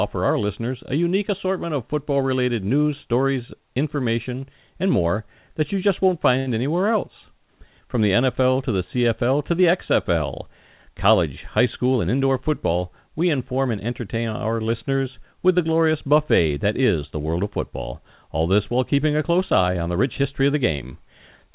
offer our listeners a unique assortment of football related news, stories, information, and more that you just won't find anywhere else. From the NFL to the CFL to the XFL, college, high school, and indoor football, we inform and entertain our listeners with the glorious buffet that is the world of football. All this while keeping a close eye on the rich history of the game.